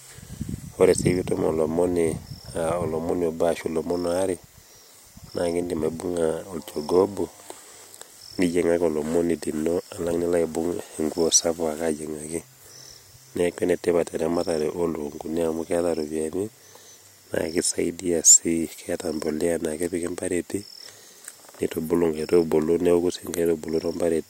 ore sii pee itum olomoni obo ashu ilomon aare naa idim aibunga olchogoo obo niyiengaki olomoni lino, alang enilo aibung' enkuo sapuk ake ayiengaki. neeku enetipat eramatare oolukunkuni amu keeta ropiyiani, naa kisaidia sii, keeta empulia naa kejing impareti nitubulu metubulu neeku kebulu too mpareti